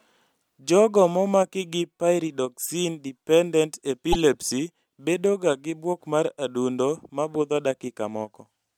Jogo momaki gi pyridoxine dependent epilepsy bedo ga gi buok mar adundo mabudho dakika moko